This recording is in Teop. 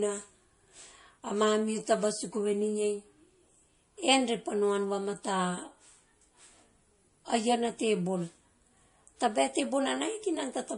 a mamihu taba suku vene iei ean repa no ann vamata a iana tebona tabae tebona na hiki nana ta ta taba